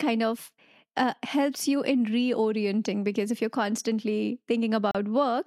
kind of uh, helps you in reorienting because if you're constantly thinking about work,